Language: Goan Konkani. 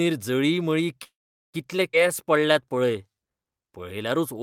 जळींमळीं कितले केंस पडल्यात पळय. पळयल्यारूच